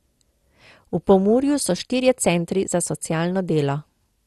V Pomurju so štirje centri za socialno delo.